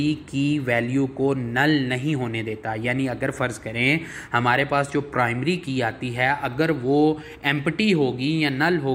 की वैल्यू को नल नहीं होने देता यानी अगर फ़र्ज़ करें हमारे पास जो प्राइमरी की आती है अगर वो एम्पटी होगी या नल